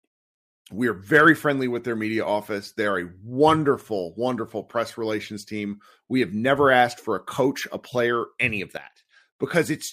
We are very friendly with their media office. They're a wonderful, wonderful press relations team. We have never asked for a coach, a player, any of that because it's